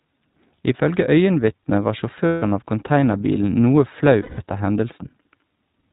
Ifølge øyenvitnet var sjåføren av containerbilen noe flau etter hendelsen.